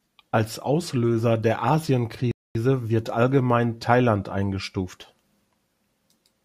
Als Auslöser der Asien-Krise wird allgemein Thailand eingestuft.